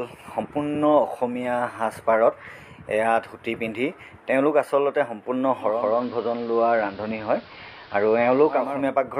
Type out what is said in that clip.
সম্পূৰ্ণ অসমীয়া সাজপাৰত এয়া ধুতি পিন্ধি তেওঁলোক আচলতে সম্পূৰ্ণ শৰণ ভজন লোৱা ৰান্ধনী হয় আৰু এওঁলোক আমাৰ অসমীয়া পাকঘৰৰ